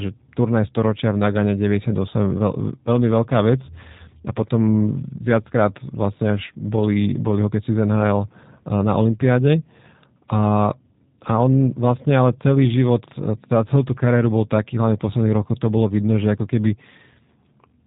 turnaj storočia v Nagane 98, veľ, veľmi veľká vec. A potom viackrát vlastne až boli, boli hokejci z NHL na Olympiáde. A a on vlastne ale celý život, e, teda celú tú kariéru bol taký, hlavne v posledných rokoch to bolo vidno, že ako keby